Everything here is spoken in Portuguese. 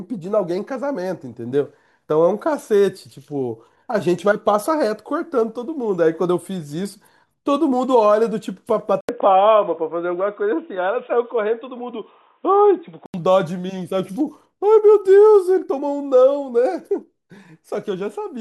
pedindo alguém em casamento, entendeu? Então é um cacete, tipo, a gente vai passo a reto cortando todo mundo. Aí quando eu fiz isso, todo mundo olha do tipo pra bater palma, pra fazer alguma coisa assim. Aí ela saiu correndo, todo mundo, ai, tipo, com dó de mim, sabe? Tipo, ai meu Deus, ele tomou um não, né? Só que eu já sabia